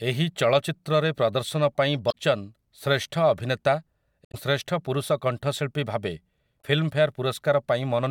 ଏହି ଚଳଚ୍ଚିତ୍ରରେ ପ୍ରଦର୍ଶନ ପାଇଁ ବଚ୍ଚନ୍ ଶ୍ରେଷ୍ଠ ଅଭିନେତା ଶ୍ରେଷ୍ଠ ପୁରୁଷ କଣ୍ଠଶିଳ୍ପୀ ଭାବେ ଫିଲ୍ମଫେୟାର୍ ପୁରସ୍କାର ପାଇଁ